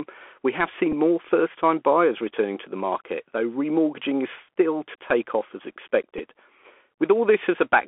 we have seen more first time buyers returning to the market, though remortgaging is still to take off as expected. With all this as a